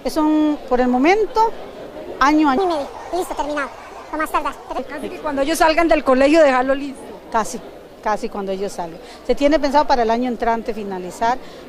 Es un, por el momento, año, año y medio, listo, terminado lo más tardar. Pero, casi que cuando ellos salgan del colegio, dejarlo listo. Casi, casi cuando ellos salgan. Se tiene pensado para el año entrante finalizar